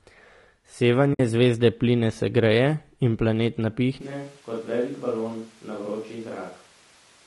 Sevanje zvezde pline segreje in planet napihne kot velik balon na vroči zrak.